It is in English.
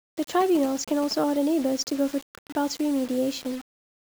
the tribunals can also order neighbours to go for compulsory mediation